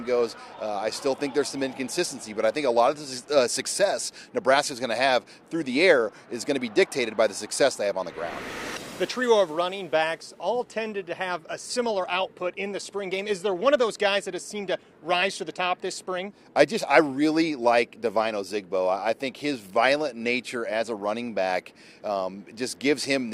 goes, uh, I still think there's some inconsistency, but I think a lot of the uh, success Nebraska is going to have through the air is going to be dictated by the success they have on the ground. The trio of running backs all tended to have a similar output in the spring game. Is there one of those guys that has seemed to rise to the top this spring? I just, I really like Devine Ozigbo. I think his violent nature as a running back um, just gives him